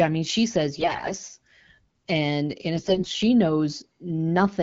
I mean, she says yes, and in a sense, she knows nothing